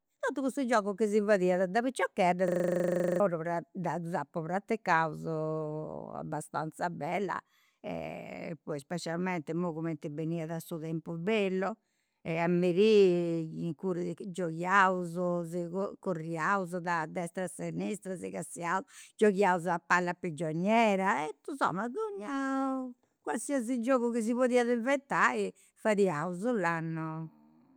totus cussus giogus chi si fadiat de piciocheddas, ddus apu praticaus abastanza bella e poi specialmente, imui cumenti beniat su tempu bellu e a merì gioghiaus, curriaus da destra a sinistra, si cassiaus, gioghiaus a palla prigioniera. E insoma donnia, qualsiasi giogu chi si podiat inventai fadiaus, no